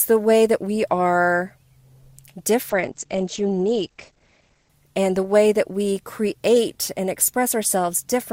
the way that we are different and unique, and the way that we create and express ourselves